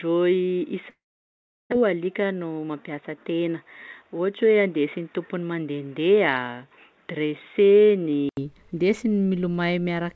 indroy alika no mampiasa tena, ohatsy hoe andesin'ny tompony mandehandeha, dresseny, ndesiny milomay miaraka